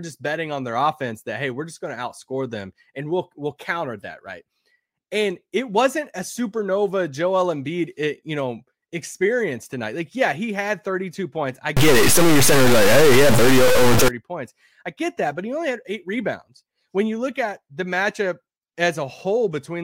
just betting on their offense that hey, we're just going to outscore them and we'll we'll counter that, right? And it wasn't a supernova Joel Embiid, it, eh, you know, experience tonight. Like, yeah, he had 32 points. I get it. Some of your centers like, hey, he had 30 over 30 points. I get that, but he only had eight rebounds. When you look at the matchup as a whole between